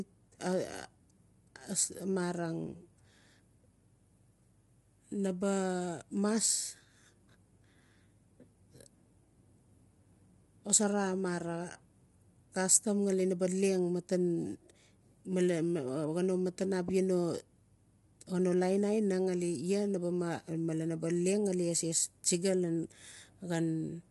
na ba mas xosara castam xale ma ba leng malen xaa no lain aina xale iaa na be leng xale eses tsixa lan